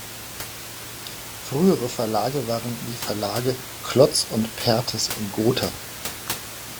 Frühere Verlage waren die Verlage "Klotz" und "Perthes" in Gotha.